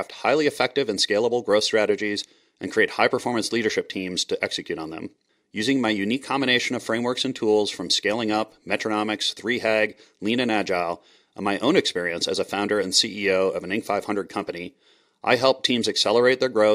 highly effective and scalable growth strategies and create high performance leadership teams to execute on them. Using my unique combination of frameworks and tools from Scaling Up, Metronomics, 3HAG, Lean and Agile, and my own experience as a founder and CEO of an Inc. 500 company, I help teams accelerate their growth,